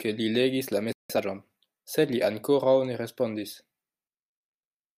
ke li legis la mesaĝon, sed li ankoraŭ ne respondis.